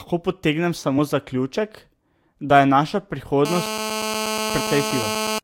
lahko potegnem samo zaključek, da je naša prihodnost precej siva.